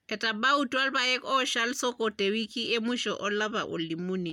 Etabautua irpaek ooshal osoko te wiki e musho olapa olimunii.